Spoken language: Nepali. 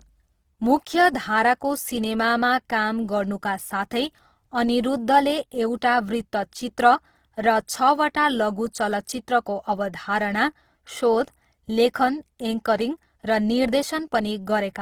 मुख्यधाराको सिनेमामा काम गर्नुका साथै अनिरुद्धले एउटा वृत्तचित्र र छवटा लघु चलचित्रको अवधारणा, शोध, लेखन, एङ्करिङ र निर्देशन पनि गरेका